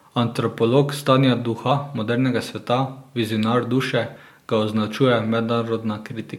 Antropolog stanja duha modernega sveta, vizionar duše, ga označuje mednarodna kritika.